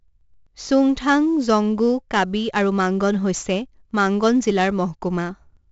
চুংথাং, জংগু, কাবি আৰু মাংগন হৈছে মাংগন জিলাৰ মহকুমা।